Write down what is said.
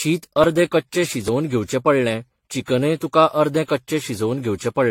शीत अर्दे कच्चें शिजोवन घेवचें पडलें, चिकनूय तुका अर्दें कच्चें शिजोवन घेवचें पडलें.